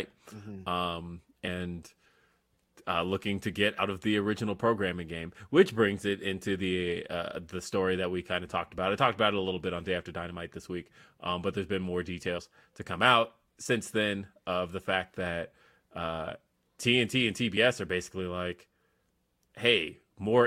mm-hmm. um, and uh, looking to get out of the original programming game, which brings it into the uh, the story that we kind of talked about. I talked about it a little bit on Day After Dynamite this week, um, but there's been more details to come out since then of the fact that uh, TNT and TBS are basically like, "Hey, more